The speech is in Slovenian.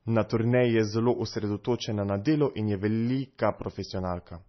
Na turneji je zelo osredotočena na delo in je velika profesionalka.